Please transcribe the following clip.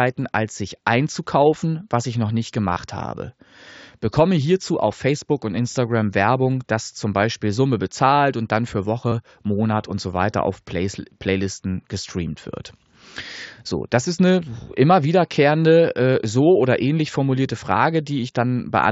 als sich einzukaufen, was ich noch nicht gemacht habe? Bekomme hierzu auf Facebook und Instagram Werbung, dass zum Beispiel Summe bezahlt und dann für Woche, Monat und so weiter auf Play Playlisten gestreamt wird. So, das ist eine immer wiederkehrende, äh, so oder ähnlich formulierte Frage, die ich dann